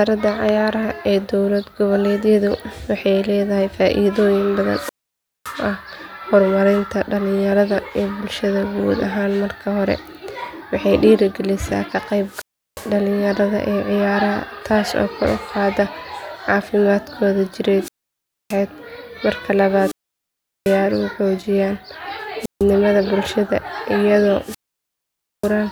Wazarada cayaraha ee dowlad gaboledyadho waxay ledhahay faidho weynan badhan ah hormarinta dalanyaradho in bulshadha wadha ahaan marki hora waxey diragilisa qaybkalka dalanyaradho ee ciyaraha taaso kor uqada cafimaadkodha jired Waa marki labad ciyaraha xoogiyan midnimadha bulshadha iyadho aburaan